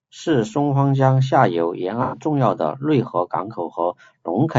是松花江下游沿岸重要的内河港口和农垦